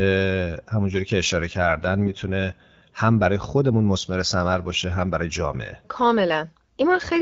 اینکه همونجوری که اشاره کردن میتونه هم برای خودمون مسمر سمر باشه هم برای جامعه کاملا ایمان خیلی